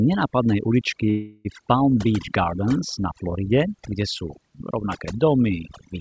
nenápadnej uličky v Palm Beach Gardens na Floride, kde sú rovnaké domy,